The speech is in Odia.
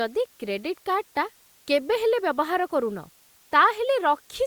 ଯଦି କ୍ରେଡିଟ୍ କାର୍ଡ଼୍‌ଟା କେବେ ହେଲେ ବ୍ୟବହାର କରୁନ, ତା'ହେଲେ ରଖିଛ